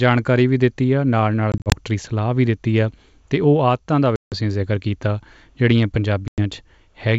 ਜਾਣਕਾਰੀ ਵੀ ਦਿੱਤੀ ਆ ਨਾਲ-ਨਾਲ ਡਾਕਟਰੀ ਸਲਾਹ ਵੀ ਦਿੱਤੀ ਆ ਤੇ ਉਹ ਆਦਤਾਂ ਦਾ ਵੀ ਤੁਸੀਂ ਜ਼ਿਕਰ ਕੀਤਾ ਜਿਹੜੀਆਂ ਪੰਜਾਬੀਆਂ 'ਚ